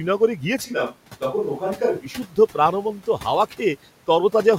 শ্রীনগরে গেছিলাম তখন ওখানকার বিশুদ্ধ প্রাণবন্ত হাওয়া খেয়ে তরতাজা